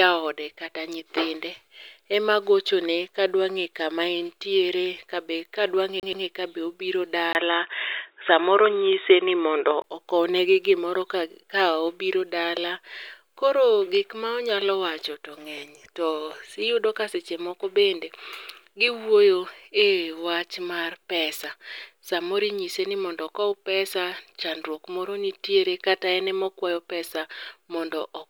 jaode kata nyithinde ema gochone kadwa ng'e kama entiere, kabe kadwa ng'e kabe obiro dala. Samoro onyise ni mondo okwne gi gimoro ka obiro dala. Koro gikma onyalo wacho to ng'eny, to iyudo ka seche moko bende giwuoyo e wach mar pesa. Samoro inyise ni mondo okow pesa chandruok moro nitie kata en emokwayo pesa mondo